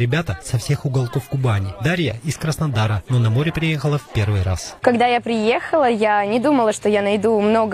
ребята со всех уголков Кубани. Дарья из Краснодара, но на море приехала в первый раз. Когда я приехала, я не думала, что я найду